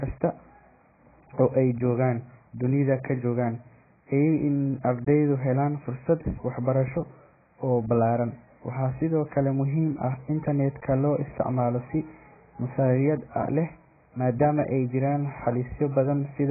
kasta oo ay dunida ka joogaan, iyo in ardaydu helaan fursado waxbarasho oo ballaaran. Waxaa sidoo kale muhiim ah in internet-ka loo isticmaalo si mas’uuliyad leh maadaama ay jiraan halisyo badan sida